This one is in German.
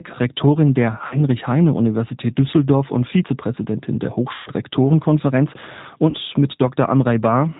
Rektorin der Heinrich-Heine-Universität Düsseldorf und Vizepräsidentin der Hochschulrektorenkonferenz und mit Dr. Amrei Bar,